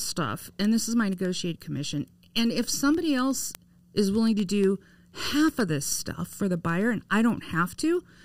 stuff, and this is my negotiated commission. And if somebody else is willing to do half of this stuff for the buyer and I don't have to,